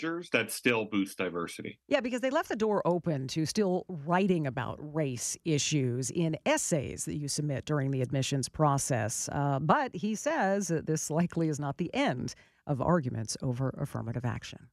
measures that still boost diversity. Yeah, because they left the door open to still writing about race issues in essays that you submit during the admissions process. Uh, but he says that this likely is not the end of arguments over affirmative action